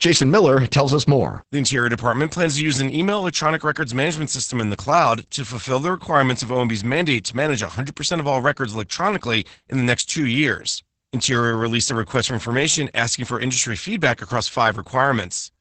Jason Miller tells us more. The Interior Department plans to use an email electronic records management system in the cloud to fulfill the requirements of OMB's mandate to manage 100% of all records electronically in the next two years. Interior released a request for information asking for industry feedback across five requirements.